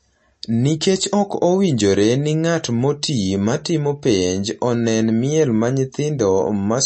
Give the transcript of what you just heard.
nikech ok owinjore ni ng’at moti ma timo penj onen miel ma nyithindo ma